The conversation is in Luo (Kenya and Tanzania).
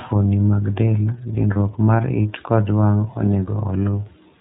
fuoni mag del, dinruok mar it kod wang' onego oluu